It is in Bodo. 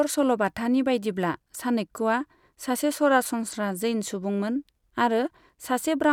सल'बाथानि बायदिब्ला, चाणक्यया सासे सरासनस्रा जैन सुबुंमोन आरो सासे